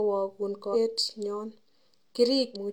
kowakun kandoindet nyon, kirikyin memuche